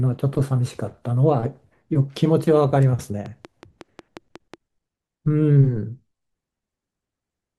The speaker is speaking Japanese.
のはちょっと寂しかったのは、よく気持ちはわかりますね。うん。